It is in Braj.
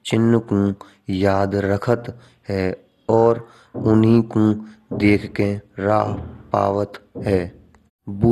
चिन्ह को याद रखत है। और उन्हीं को देखकर राह आवत है।